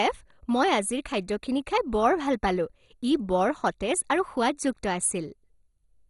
Chef, মই আজিৰ খাদ্যখিনি খাই বৰ ভাল পালোঁ। ই বৰ সতেজ আৰু সোৱাদযুক্ত আছিল।